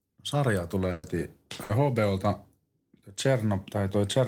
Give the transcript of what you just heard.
Sarja tulee heti HBOlta Chernob, tai toi